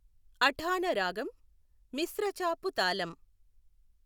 అఠాణ రాగం మిశ్రచాపు తాళం.